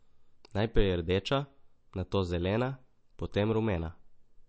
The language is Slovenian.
Najprej rdeča, nato zelena, potem rumena.